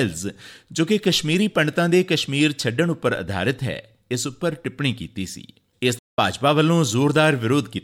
files ਜੋ ਕਿ ਕਸ਼ਮੀਰੀ ਪੰਡਤਾਂ ਦੇ ਕਸ਼ਮੀਰ ਛੱਡਣ ਉੱਪਰ ਆਧਾਰਿਤ ਹੈ ਇਸ ਉੱਪਰ ਟਿੱਪਣੀ ਕੀਤੀ ਸੀ ਇਸ ਭਾਜਪਾ ਵੱਲੋਂ ਜ਼ੋਰਦਾਰ ਵਿਰੋਧ ਕੀਤਾ